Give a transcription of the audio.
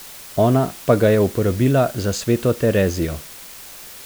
Ona pa ga je uporabila za sveto Terezijo!